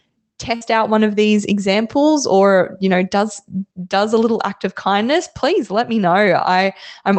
test out one of these examples or you know does does a little act of kindness please let me know i i'm